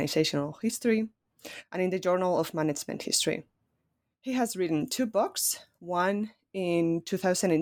Organizational History and in the Journal of Management History. He has written two books, one in 2018